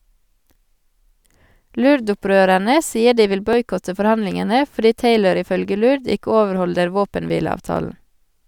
LURD-opprørerne sier de vil boikotte forhandlingene fordi Taylor ifølge LURD ikke overholder våpenhvileavtalen.